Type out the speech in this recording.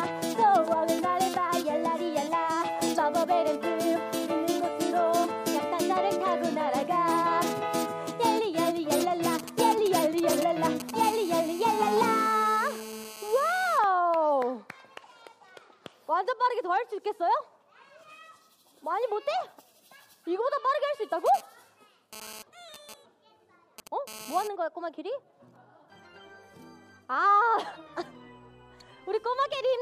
빠르게 더 할 수 있겠어요? 많이 못해? 이거보다 빠르게 할 수 있다고? 어? 뭐 하는 거야 꼬마 캐리? 아 우리 꼬마 캐리